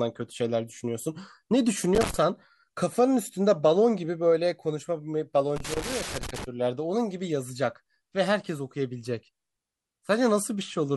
kötü şeyler düşünüyorsun. Ne düşünüyorsan kafanın üstünde balon gibi böyle konuşma baloncu oluyor ya karikatürlerde onun gibi yazacak ve herkes okuyabilecek. Sence nasıl bir şey